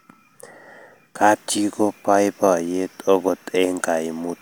kap chii ko baibaiet akot eng' kaimut